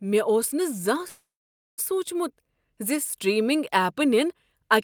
مےٚ اوس نہٕ زانٛہہ سوٗنٛچمت ز سٹریمنگ ایپہٕ نن اکہ